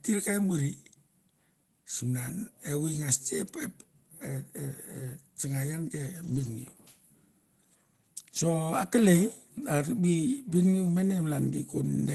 tir kai kai muri, sunan evoi ngas te e e e tsanga ian ke benngeu so akelei or mi bengeu mene malan gei ke